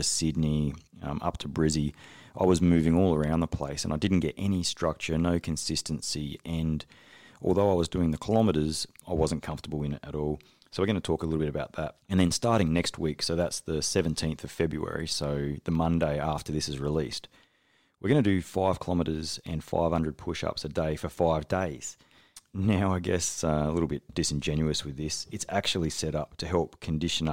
Sydney, um, up to Brizzy. I was moving all around the place and I didn't get any structure, no consistency. And although I was doing the kilometres, I wasn't comfortable in it at all. So we're going to talk a little bit about that. And then starting next week, so that's the 17th of February, so the Monday after this is released, we're going to do five kilometres and 500 push ups a day for five days. Now, I guess uh, a little bit disingenuous with this, it's actually set up to help condition